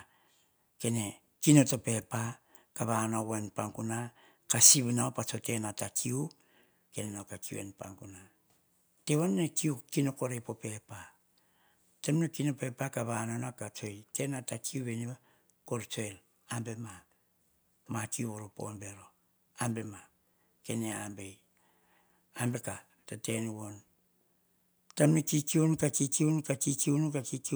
kene kino pepa, ka va nao en panguna. Ka siv nao patso tena ta kiu kene nao ka kui en panguna. Te voama veni, nene kino korai po pepa. Taim nene kino o pepa va, nao na ka tose ei tena ta kiu ve niva, kor tsoer abeam, ma kiu voro pe bero, abema, kene abei. Am beka tete nu voni, taim nene ka kiukiu no, ka kiukiu no, ka kiukiu